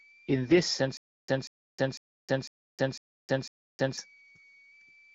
In this sense,